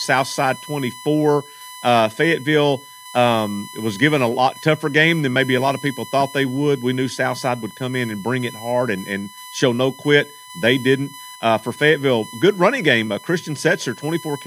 Southside 24. Uh, Fayetteville um, it was given a lot tougher game than maybe a lot of people thought they would. We knew Southside would come in and bring it hard and, and show no quit. They didn't uh, for Fayetteville. Good running game. Uh, Christian Setzer, 24